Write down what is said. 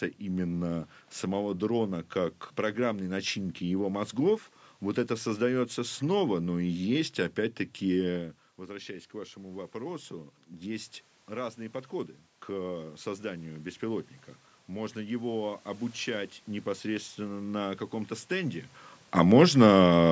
именно самого дрона как программной начинки его мозгов, вот это создается снова, но и есть, опять-таки, возвращаясь к вашему вопросу, есть разные подходы к созданию беспилотника. Можно его обучать непосредственно на каком-то стенде, а можно